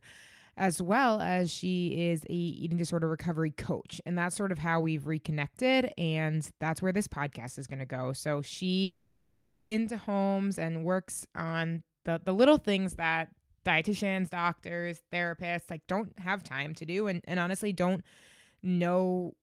as well as she is a eating disorder recovery coach and that's sort of how we've reconnected and that's where this podcast is going to go so she into homes and works on the the little things that dietitians doctors therapists like don't have time to do and, and honestly don't know